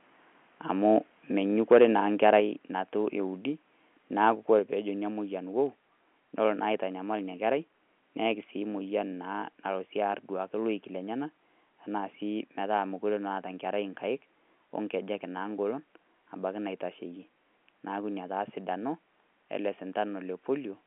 amu menyukore naa enkerai, neitu eudi, neaku ore pee ejo ina moyian wuou, nelo naa aitanyamal ina kerai, neaki naa emoyian nalo sii duake aar iloik llenyena, anaa sii mekure eata enkerai inkaik, onkejek naagolu naabaiki neitasheiyie. Neaku ina taa esidano ele sintano le Polio,